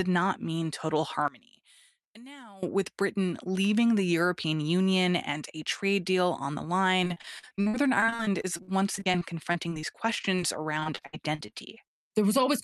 not mean total harmony. And now, with Britain leaving the European Union and a trade deal on the line, Northern Ireland is once again confronting these questions around identity there was always